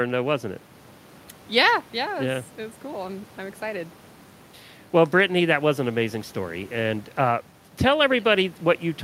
though wasn't it yeah yeah, it's, yeah. it was cool i'm, I'm excited well, Brittany, that was an amazing story. And uh, tell everybody what you